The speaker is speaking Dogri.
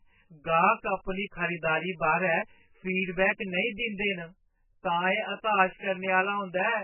गाह्क अपनी खरीददारी बारै फीडबैक नेईं दिंदे न तां एह् हताश करने आह्‌ला होंदा ऐ।